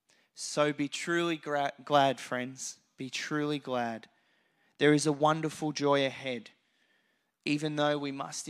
So be truly gra- glad, friends. Be truly glad. There is a wonderful joy ahead, even though we must